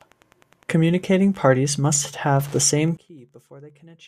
Communicating parties must have the same key before they can achieve